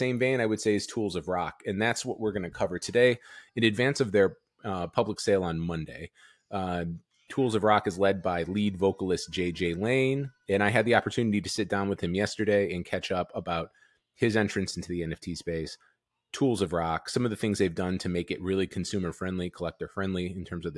same vein, I would say, is Tools of Rock, and that's what we're going to cover today in advance of their uh, public sale on Monday. Uh, Tools of Rock is led by lead vocalist JJ Lane, and I had the opportunity to sit down with him yesterday and catch up about his entrance into the NFT space, tools of rock some of the things they've done to make it really consumer friendly collector friendly in terms of the